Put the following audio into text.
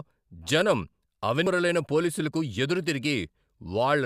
జనం అవినీతిపరులైన పోలీసులకు ఎదురుతిరిగి వాళ్ళను